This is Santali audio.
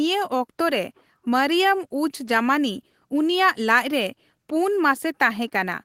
ᱱᱤᱭᱟᱹ ᱚᱠᱛᱚ ᱨᱮ, ᱢᱚᱨᱤᱭᱚᱢᱼᱩᱡᱼᱡᱟᱢᱟᱱᱤ ᱩᱱᱤᱭᱟᱜ ᱞᱟᱡᱽ ᱨᱮ ᱯᱩᱱ ᱢᱟᱥᱮ ᱛᱟᱦᱮᱸᱠᱟᱱᱟ